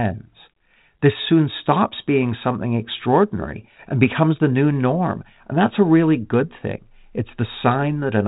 lens. This soon stops being something extraordinary and becomes the new norm. And that's a really good thing. It's the sign that an